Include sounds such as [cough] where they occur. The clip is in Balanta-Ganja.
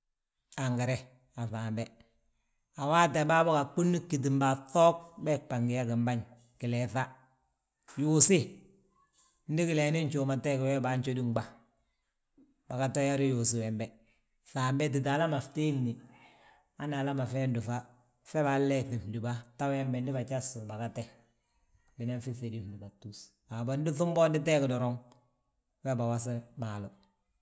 angare a fŧambe. A waate a ɓuni ggítin bâa, bŧoog bee bi bângi yo yaa gimbaŋ, gileefa, [noise] yuusi ndi gileeni njuuma teeg we bajódi gba, baga to yari yuusi wembe. Fŧambe títa hala ma fteegni, han hala fee dduŧa fe baanleefi fndúba, ta wembe ndi bajaste baga tee. Binan fi ŧédi fndúbatus, waabo ndi ŧuunbondi teeg doroŋ, we bawasi maalu ma.